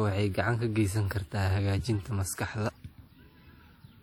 waxay gacan ka geysan kartaa hagaajinta maskaxda.